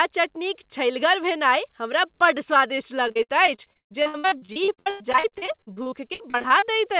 चटनीक छल्हिगर भेनाइ हमरा बड़ स्वादिष्ट लगैत अछि जे हमर जीह पर जाइते भूखकेँ बढ़ा दैत